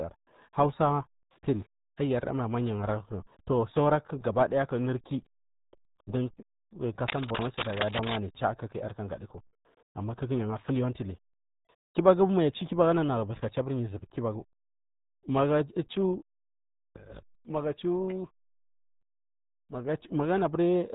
yar hausa stul aiyi yari da mai ama yu angari ki kasan borno aga adamawa ama kuku ju angari fluently kibagu ma yu achu kibagu nagu achu buri yur zin magu anu